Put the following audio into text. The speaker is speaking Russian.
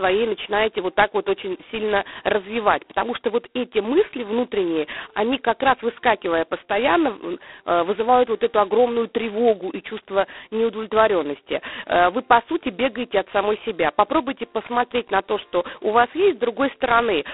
своей начинаете вот так вот очень сильно развивать. Потому что вот эти мысли внутренние, они как раз выскакивая постоянно, э, вызывают вот эту огромную тревогу и чувство неудовлетворенности. Э, вы, по сути, бегаете от самой себя. Попробуйте посмотреть на то, что у вас есть с другой стороны.